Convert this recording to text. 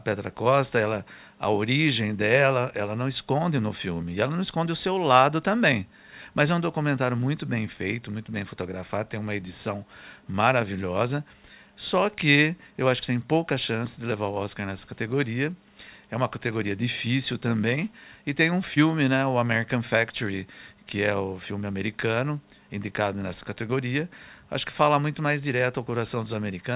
Petra Costa, ela a origem dela, ela não esconde no filme. E ela não esconde o seu lado também. Mas é um documentário muito bem feito, muito bem fotografado, tem uma edição maravilhosa. Só que eu acho que tem pouca chance de levar o Oscar nessa categoria. É uma categoria difícil também. E tem um filme, né, o American Factory, que é o filme americano, indicado nessa categoria. Acho que fala muito mais direto ao coração dos americanos,